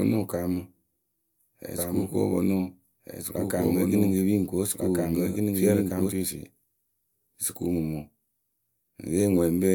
ponu wɨ kaamɨ, fɛɛsukukowǝ wɨ ponu wǝǝ, wɨ la kaamɨ ekiniŋ kɨ piyǝ ŋ ko sukuwǝ ŋ ke fii ǝrɨ kaŋpisi sukumumuŋwǝ. Piyǝ we ŋwe ŋ pe